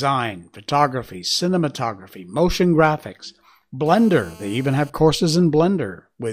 design, photography, cinematography, motion graphics, Blender. They even have courses in Blender with,